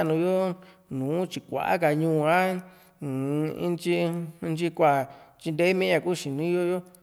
yo nú tyikua ka ñuu a uu-m intyi intyi kuáa tyinte me ñaku xiniyo yo